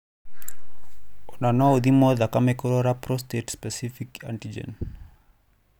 Ona no ũthimo thakame kũrora prostrate specific Antigen(PSA)